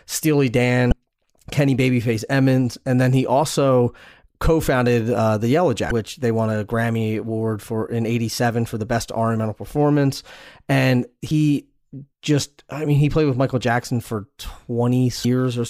Steely Dan, Kenny Babyface Edmonds. And then he also co-founded uh, the Yellow Jackets, which they won a Grammy Award for in '87 for the best R&B instrumental performance, and he just I mean he played with Michael Jackson for 20 some years or